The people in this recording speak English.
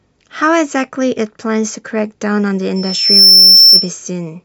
how exactly IT plans to crack down on the industry remains to be seen